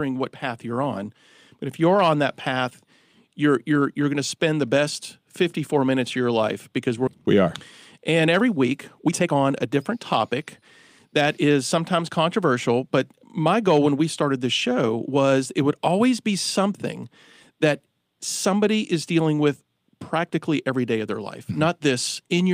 what path you're on. But if you're on that path, you're you're you're going to spend the best 54 minutes of your life because we're We are. And every week we take on a different topic that is sometimes controversial, but my goal when we started this show was it would always be something that somebody is dealing with practically every day of their life, mm-hmm. not this in your